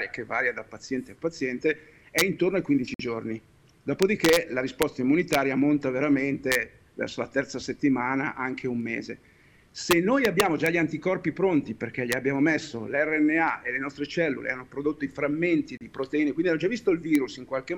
che varia da paziente a paziente, è intorno ai 15 giorni. Dopodiché la risposta immunitaria monta veramente verso la terza settimana, anche un mese. Se noi abbiamo già gli anticorpi pronti perché gli abbiamo messo l'RNA e le nostre cellule hanno prodotto i frammenti di proteine, quindi hanno già visto il virus in qualche